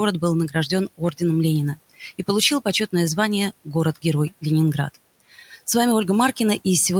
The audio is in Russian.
город был награжден орденом Ленина и получил почетное звание «Город-герой Ленинград». С вами Ольга Маркина, и сегодня